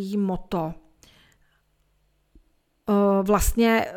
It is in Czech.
moto. Eh, vlastně eh,